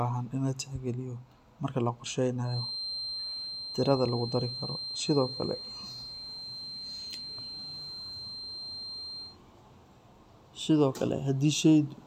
sido kale hadii